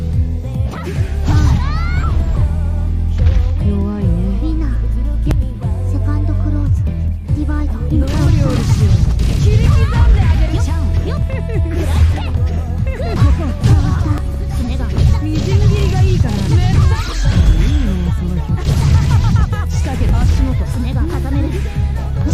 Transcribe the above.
feeling